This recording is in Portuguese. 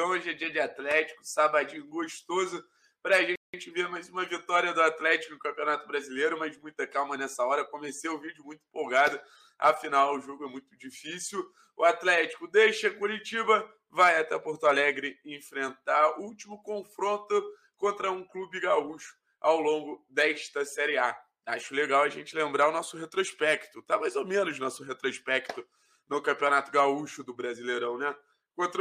hoje é dia de Atlético, sabadinho gostoso pra gente ver mais uma vitória do Atlético no Campeonato Brasileiro, mas muita calma nessa hora. Comecei o vídeo muito empolgado, afinal o jogo é muito difícil. O Atlético deixa Curitiba, vai até Porto Alegre enfrentar o último confronto contra um clube gaúcho ao longo desta Série A. Acho legal a gente lembrar o nosso retrospecto, tá mais ou menos nosso retrospecto no Campeonato Gaúcho do Brasileirão, né? Contra